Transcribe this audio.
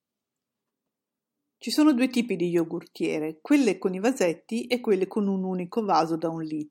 Ci sono due tipi di yogurtiere, quelle con i vasetti e quelle con un unico vaso da un